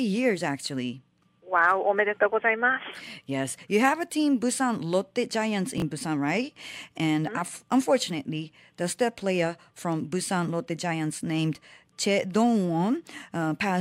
years, actually. Wow, omedetou gozaimasu. Yes, you have a team, Busan Lotte Giants in Busan, right? And mm-hmm. unfortunately, the step player from Busan Lotte Giants named Che Dong-won uh, passed